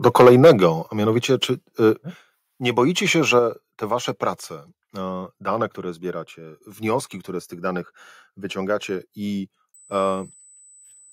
do kolejnego, a mianowicie, czy y, nie boicie się, że te wasze prace, dane, które zbieracie, wnioski, które z tych danych wyciągacie i e,